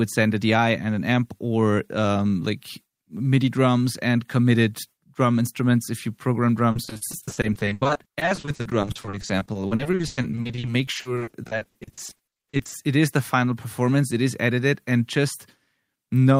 would send a DI and an amp or um, like MIDI drums and committed drum instruments if you program drums. So it's just the same thing. But as with the drums, for example, whenever you send MIDI, make sure that it's it's it is the final performance, it is edited, and just